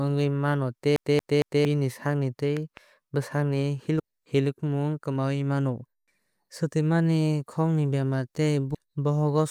wngwi mano tei bini saakni twi tei bwsakni hilikmung kwmawi mano. Swtuimani khokni bemar tei bohogo